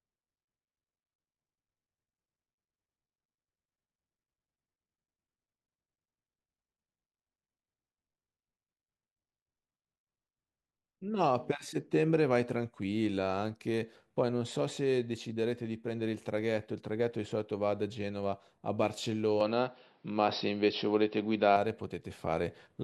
No, per settembre vai tranquilla, anche poi non so se deciderete di prendere il traghetto, il traghetto di solito va da Genova a Barcellona, ma se invece volete guidare potete fare la